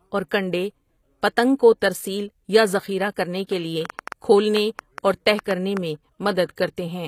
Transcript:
اور کنڈے، پتنگ کو ترسیل یا ذخیرہ کرنے کے لیے کھولنے اور تہہ کرنے میں مدد کرتے ہیں۔